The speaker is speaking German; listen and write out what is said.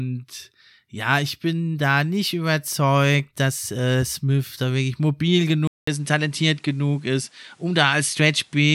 und ja, ich bin da nicht überzeugt, dass äh, Smith da wirklich mobil genug ist und talentiert genug ist, um da als Stretch Big